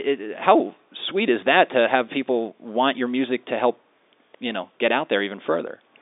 it, it, how sweet is that to have people want your music to help, you know, get out there even further?